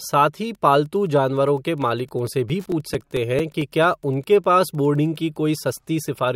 साथी पालतू जानवरों के मालिकों से भी पूछ सकते हैं कि क्या उनके पास बोर्डिंग की कोई सस्ती सिफारिशें